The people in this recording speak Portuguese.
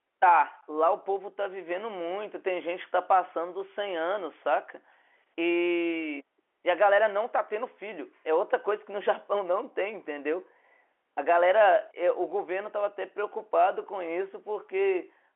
Tá, lá o povo tá vivendo muito, tem gente que tá passando dos 100 anos, saca? E, e a galera não tá tendo filho. É outra coisa que no Japão não tem, entendeu? A galera, é, o governo tava até preocupado com isso, porque